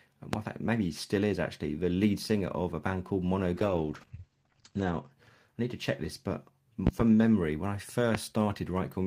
uh, well, in fact, maybe still is actually, the lead singer of a band called Monogold. Now, I need to check this, but from memory, when I first started Right